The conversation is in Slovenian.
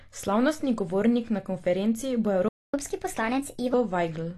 Slavnostni govornik na konferenci bo evropski poslanec Ivo Vajgl.